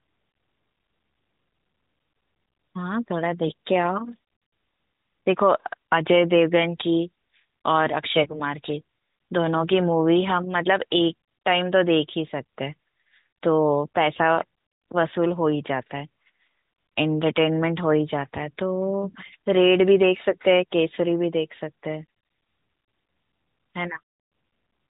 हाँ थोड़ा देख के आओ देखो अजय देवगन की और अक्षय कुमार की दोनों की मूवी हम मतलब एक टाइम तो देख ही सकते हैं तो पैसा वसूल हो ही जाता है एंटरटेनमेंट हो ही जाता है तो रेड भी देख सकते हैं केसरी भी देख सकते हैं है ना